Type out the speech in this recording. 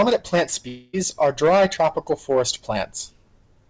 dominant plant species are dry tropical forest plants.